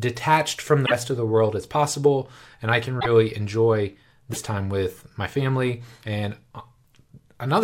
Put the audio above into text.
detached from rest of the world as possible and I can really enjoy this time with my family. And uh, another